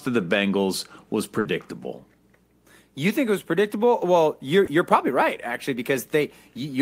to the Bengals was predictable. You think it was predictable? Well, you're you're probably right actually because they you, you